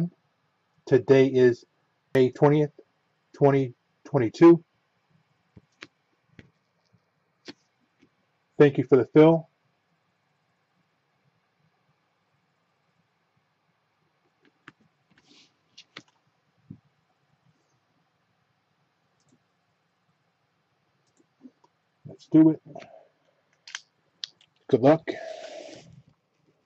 Today is May 20th, 2022. Thank you for the fill. Let's do it. Good luck.